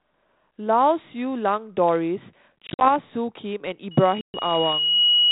Lau Siew Lang Doris Chua Soo Khim and Ibrahim Awang